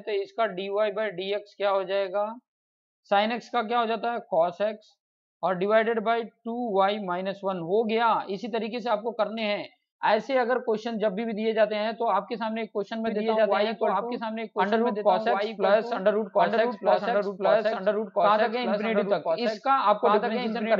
तो इसका D Y by D X क्या हो जाएगा साइन एक्स का क्या हो जाता है कॉस एक्स और divided by two Y minus one हो गया इसी तरीके से आपको करने हैं ऐसे अगर क्वेश्चन जब भी, भी दिए जाते हैं तो आपके सामने एक क्वेश्चन में देता हूँ Y equal to under root cos X plus under root cos X plus under root cos X कहाँ तक है इन्फिनिटी तक इसका आपको डिफ्रेंशिएशन